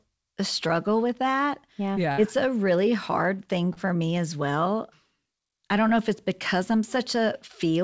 struggle with that. Yeah. yeah. It's a really hard thing for me as well. I don't know if it's because I'm such a feeler